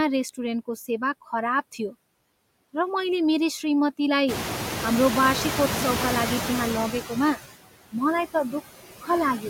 रेस्टुरेन्टको सेवा खराब थियो र मैले मेरी श्रीमतीलाई हाम्रो वार्षिकोत्सवका लागि त्यहाँ लगेकोमा मलाई त दुःख लाग्यो।